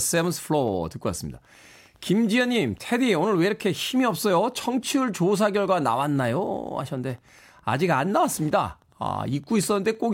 Seventh Floor 듣고 왔습니다. 김지연님, 테디 오늘 왜 이렇게 힘이 없어요? 청취율 조사 결과 나왔나요? 하셨는데 아직 안 나왔습니다. 아, 잊고 있었는데 꼭